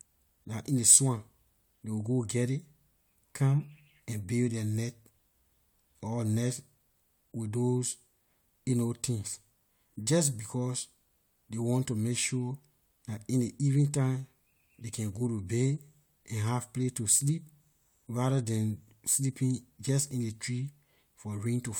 dah in ley swamp dey will go get it come and build their net or nest with those you know things just because they want to make sure that in ley evening time they can go to bed and have place to sleep rather than sleeping just in ley tree for rain to